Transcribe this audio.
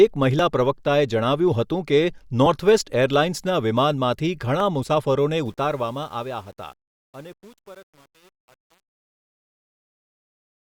એક મહિલા પ્રવક્તાએ જણાવ્યું હતું કે નોર્થવેસ્ટ એરલાઇન્સના વિમાનમાંથી ઘણા મુસાફરોને ઉતારવામાં આવ્યા હતા અને પૂછપરછ માટે અટકાયતમાં લેવામાં આવ્યા હતા.